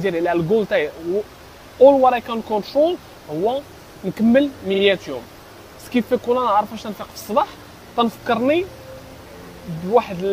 تندير على الجول تاعي اول وات اي كان كونترول هو نكمل 100 يوم كيف كون وانا نعرف واش تنفيق في الصباح تنفكرني بواحد